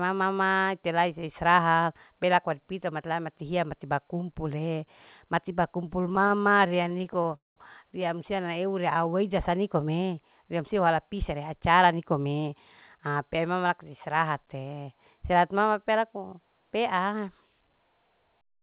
mamaa celai seistirahat paa lako pito mat lambat kehiya mati bakumpulee mati baku kumpul mama ria niko ria iya musia lia una au rei au weja sanikome sio wala pise rea acara niko me ha pe emama laku istirahat teistirahat mama pea laku pea